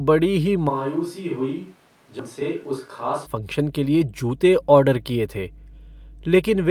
बड़ी ही मायूसी हुई जब से उस खास फ़ंक्शन के लिए जूते ऑर्डर किए थे, लेकिन वे